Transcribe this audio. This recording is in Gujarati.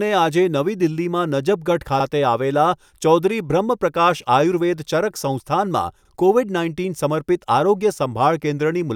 આજે નવી દિલ્હીમાં નઝફગઢ ખાતે આવેલા ચૌધરી બ્રહ્મપ્રકાશ આયુર્વેદ ચરક સંસ્થાનમાં કોવિડ નાઇન્ટીન સમર્પિત આરોગ્ય સંભાળ કેન્દ્રની